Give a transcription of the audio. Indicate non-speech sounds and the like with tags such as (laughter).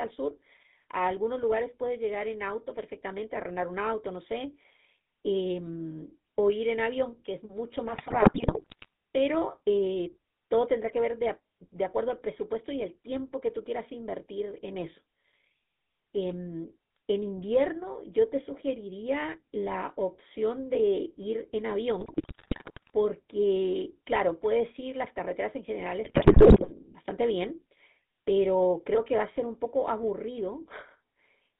al sur, a algunos lugares puedes llegar en auto perfectamente, arrendar un auto, no sé, em, o ir en avión, que es mucho más rápido, pero eh, todo tendrá que ver de, a- de acuerdo al presupuesto y el tiempo que tú quieras invertir en eso. Em, en invierno yo te sugeriría la opción de ir en avión porque, claro, puedes ir, las carreteras en general están bastante bien, pero creo que va a ser un poco aburrido (laughs)